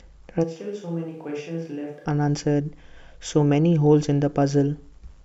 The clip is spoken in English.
there are still so many questions left unanswered so many holes in the puzzle